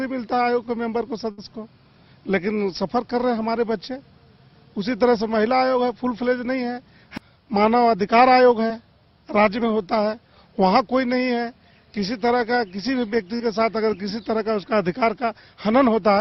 मिलता है आयोग के मेंबर को सदस्य को लेकिन सफर कर रहे हैं हमारे बच्चे उसी तरह से महिला आयोग है फुल फ्लेज नहीं है मानव अधिकार आयोग है राज्य में होता है वहाँ कोई नहीं है किसी तरह का किसी भी व्यक्ति के साथ अगर किसी तरह का उसका अधिकार का हनन होता